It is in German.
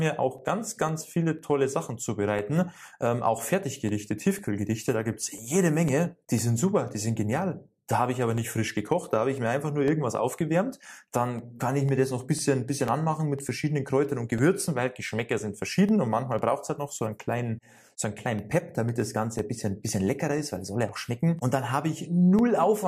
mir auch ganz, ganz viele tolle Sachen zubereiten, ähm, auch Fertiggerichte, Tiefkühlgerichte, da gibt's jede Menge, die sind super, die sind genial, da habe ich aber nicht frisch gekocht, da habe ich mir einfach nur irgendwas aufgewärmt. Dann kann ich mir das noch ein bisschen, bisschen anmachen mit verschiedenen Kräutern und Gewürzen, weil Geschmäcker sind verschieden und manchmal braucht es halt noch so einen kleinen, so einen kleinen Pep, damit das Ganze ein bisschen, bisschen leckerer ist, weil es soll ja auch schmecken. Und dann habe ich null Aufwand